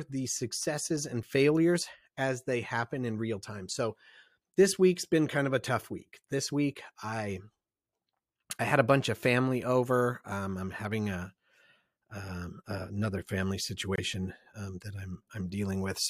the successes and failures as they happen in real time. So, this week's been kind of a tough week. This week, I I had a bunch of family over. Um, I'm having a um, another family situation um, that I'm I'm dealing with.